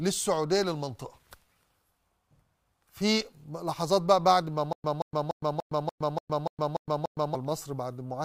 للسعودية للمنطقة في لحظات بقى بعد ما مصر لمصر بعد معاهده